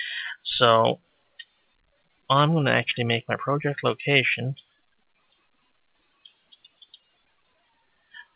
so I'm going to actually make my project location.